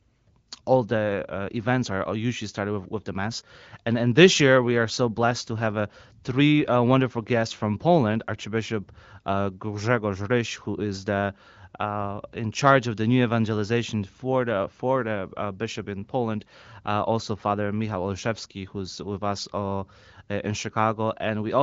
all the uh, uh events are, usually started with, with, the mass and and this year we are so blessed to have a three uh, wonderful guests from poland archbishop uh, grzegorz ryś who is the in charge of the new evangelization for the for the bishop in Poland, also Father Michał Olszewski, who's with us in Chicago, and we